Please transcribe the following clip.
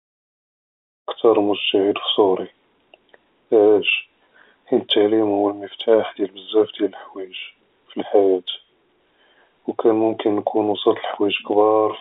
נכון אכת׳ר מוג׳תהד פי צע׳רי, ועלאש? חית אלתעלים הו אלמפתאח דיאל בזאף דיאל אלחואיג׳ פלאחיאת, וכאן מומכן נكون וצלת לחואיג׳ כְּבאר